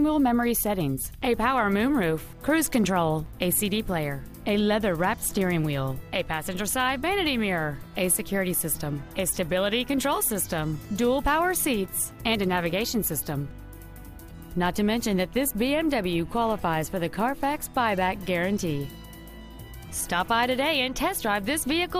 wheel memory settings, a power moonroof, cruise control, a CD player, a leather-wrapped steering wheel, a passenger side vanity mirror, a security system, a stability control system, dual power seats, and a navigation system. Not to mention that this BMW qualifies for the Carfax buyback guarantee. Stop by today and test drive this vehicle